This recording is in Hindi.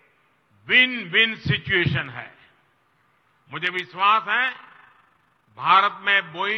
विन विन सिचुएशन है मुझे विश्वास है भारत में बोइंग